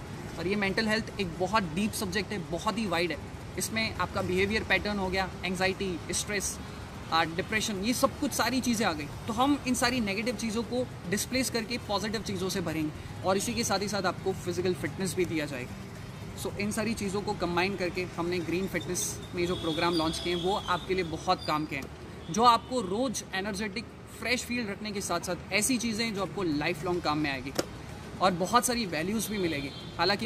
health और ये mental health एक बहुत डीप सब्जेक्ट है बहुत ही वाइड है इसमें आपका बिहेवियर पैटर्न हो गया एंगजाइटी स्ट्रेस डिप्रेशन ये सब कुछ सारी चीज़ें आ गई तो हम इन सारी नेगेटिव चीज़ों को डिस्प्लेस करके पॉजिटिव चीज़ों से भरेंगे और इसी के साथ ही साथ आपको फिजिकल फिटनेस भी दिया जाएगा सो इन सारी चीज़ों को कंबाइन करके हमने ग्रीन फिटनेस में जो प्रोग्राम लॉन्च किए हैं वो आपके लिए बहुत काम के हैं जो आपको रोज़ एनर्जेटिक फ्रेश फील रखने के साथ साथ ऐसी चीज़ें जो आपको लाइफ लॉन्ग काम में आएगी और बहुत सारी वैल्यूज़ भी मिलेगी हालांकि